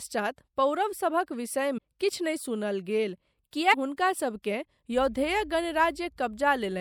पश्चात पौरवसभक विषयमे किछु नहि सुनल गेल किएकि हुनकासभकेँ यौधेय गणराज्य कब्जा लेलनि